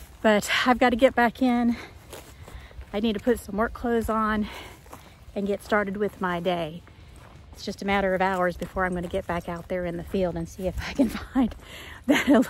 but I've got to get back in. I need to put some work clothes on and get started with my day. It's just a matter of hours before I'm going to get back out there in the field and see if I can find that